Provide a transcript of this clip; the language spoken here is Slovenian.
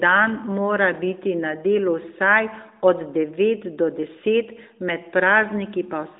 dan mora biti na delu vsaj od devet do deset, med prazniki pa